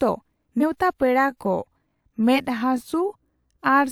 ᱱᱮᱣᱛᱟ ᱯᱮᱲᱟ ᱠᱚ ᱢᱮᱫ ᱦᱟᱥᱩ ᱟᱨ